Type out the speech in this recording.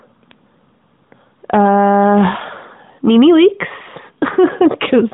uh, NeNe Leakes, because